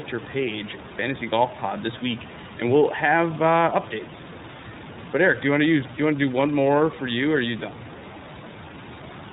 page, Fantasy Golf Pod, this week, and we'll have uh, updates. But Eric, do you want to use? Do you want to do one more for you, or are you done?